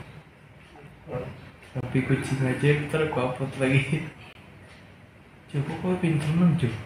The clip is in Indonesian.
tapi kucing aja ntar aku upload lagi coba kok pinter nang